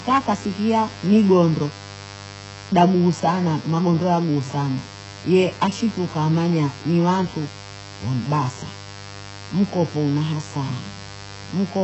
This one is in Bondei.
hakasikia ni gondo daguusana, magondo ya guu sana, ye ashituka amanya ni bhantu mbha Mbasa, mkopo una hasara,